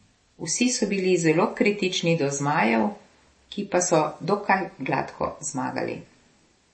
Vsi so bili zelo kritični do zmajev, ki pa so dokaj gladko zmagali.